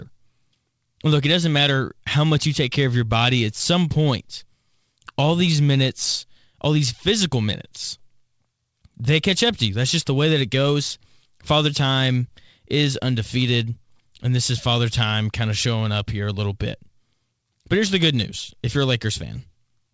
look, it doesn't matter how much you take care of your body, at some point, all these minutes, all these physical minutes, they catch up to you. That's just the way that it goes. Father Time is undefeated, and this is Father Time kind of showing up here a little bit. But here's the good news if you're a Lakers fan,